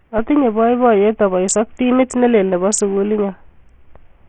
Atinye poipoyet apois ak timit ne lel ne po sukulit nyo.